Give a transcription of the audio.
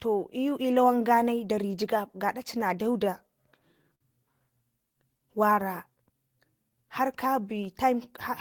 to iyu l'lawanganai jigab gadacina dagela wara har kabe time